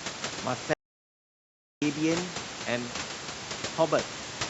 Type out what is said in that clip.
Marcello Fabian and Hubbard